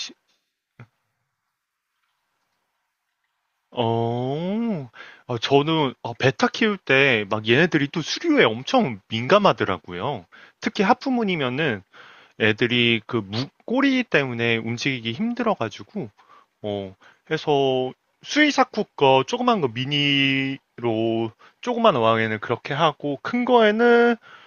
어, 어, 저는 어, 베타 키울 때 막 얘네들이 또 수류에 엄청 민감하더라고요. 특히 하프문이면은 애들이 그 무- 꼬리 때문에 움직이기 힘들어가지고 어 해서 수이사쿠 거 조그만 거 미니로 조그만 어항에는 그렇게 하고 큰 거에는